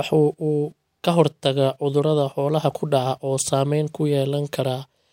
Wuxuu uu ka hortagaa cudurrada xoolaha ku dhaca oo saamayn ku yeelan kara